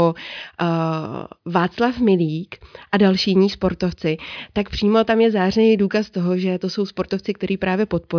uh, Václav Milík a další jiní sportovci, tak přímo tam je zářený důkaz toho, že to jsou sportovci, který právě